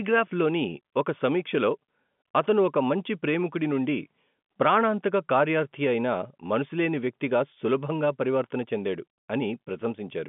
టెలిగ్రాఫ్'లోని ఒక సమీక్షలో 'అతను ఒక మంచి ప్రేమికుడి నుండి ప్రాణాంతక కార్యార్థి అయిన మనసులేని వ్యక్తిగా సులభంగా పరివర్తన చెందేడు ' అని ప్రశంసించారు.